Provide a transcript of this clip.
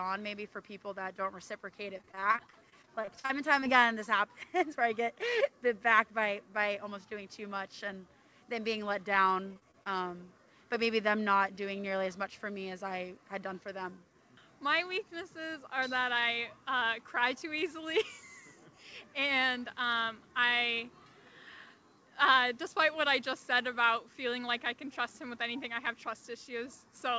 beyond maybe for people that don't reciprocate it back. Like time and time again, this happens where I get bit back by, by almost doing too much and then being let down. Um, but maybe them not doing nearly as much for me as I had done for them. My weaknesses are that I uh, cry too easily, and um, I, uh, despite what I just said about feeling like I can trust him with anything, I have trust issues. So